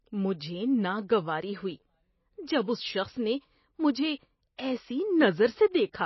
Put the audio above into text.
مجھے ناگواری ہوئی جب اس شخص نے مجھے ایسی نظر سے دیکھا۔